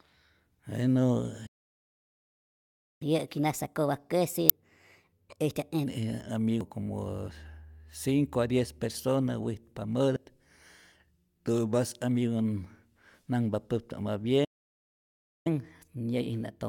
Weno yä'ki nasakopkäsi ijtyat ijna ij amigo como cinco a diez persona witpamätät pero mas amigo äj nanhpapäkta'mät bien nyäyi'ijna